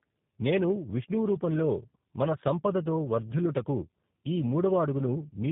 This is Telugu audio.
నేను, విష్ణువు రూపంలో, మన సంపదతో వర్ధిల్లుటకు ఈ మూడవ అడుగును